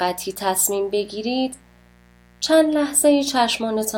لغتی تصمیم بگیرید چند لحظه چشمانتان